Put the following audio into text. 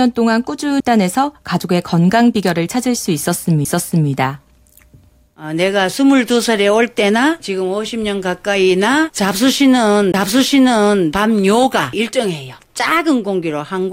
동안 꾸준히 식단에서 가족의 건강 비결을 찾을 수 있었습니다. 아, 내가 22살에 올 때나 지금 50년 가까이나 잡수시는 밤 요가 일정해요. 작은 공기로 한